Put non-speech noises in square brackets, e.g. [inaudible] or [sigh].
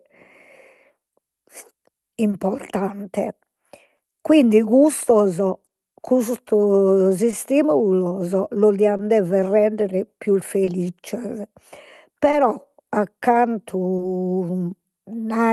[noise] importante, quindi custos [unintelligible] custos istimulos los dian dever render pius felizzes, però a cantu naran